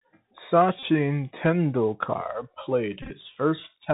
Sachin Tendulkar played his first test